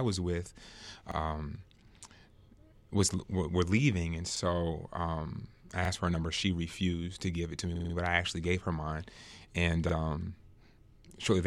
was with um, was were leaving, and so um, I asked for her number. She refused to give it to me, but I actually gave her mine. And um, shortly